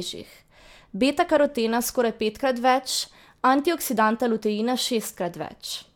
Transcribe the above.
svežih, betakarotena skoraj petkrat več, antioksidanta luteina šestkrat več.